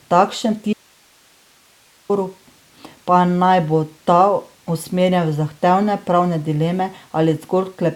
Takšen vtis pogovoru, pa naj bo ta usmerjen v zahtevne pravne dileme ali zgolj